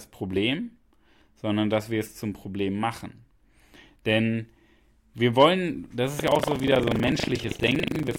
das Problem, sondern dass wir es zum Problem machen. Denn wir wollen, das ist ja auch so wieder so ein menschliches Denken, wir